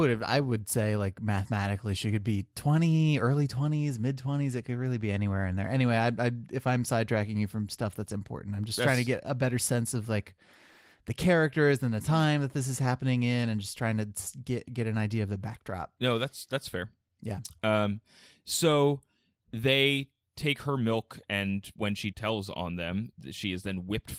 would have. I would say like mathematically, she could be twenty, early twenties, mid twenties. It could really be anywhere in there. Anyway, I, I, if I'm sidetracking you from stuff that's important, I'm just that's, trying to get a better sense of like the characters and the mm-hmm. time that this is happening in, and just trying to get get an idea of the backdrop. No, that's that's fair. Yeah. Um. So they take her milk, and when she tells on them, she is then whipped